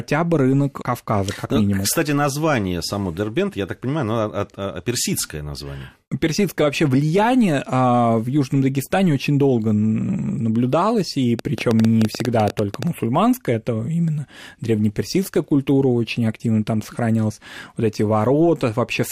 хотя бы рынок Кавказа, как ну, минимум. Кстати, название само Дербент, я так понимаю, оно а, персидское название персидское вообще влияние а, в Южном Дагестане очень долго наблюдалось, и причем не всегда только мусульманское, это именно древнеперсидская культура очень активно там сохранялась, вот эти ворота, вообще